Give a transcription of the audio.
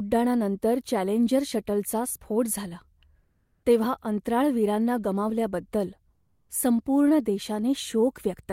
उड्डाणानंतर Challenger शटलचा स्फोट झाला तेव्हा अंतराळवीरांना गमावल्याबद्दल संपूर्ण देशाने शोक व्यक्त